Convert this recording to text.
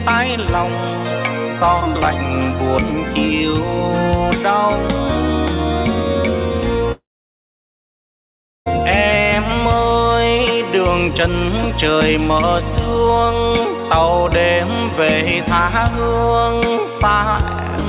tái lòng gió lạnh buồn chiều đông đường chân trời mờ sương tàu đêm về tha hương xa